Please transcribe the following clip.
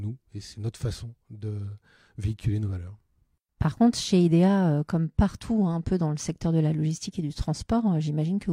nous et c'est notre façon de véhiculer nos valeurs. Par contre, chez IDEA, euh, comme partout hein, un peu dans le secteur de la logistique et du transport, euh, j'imagine que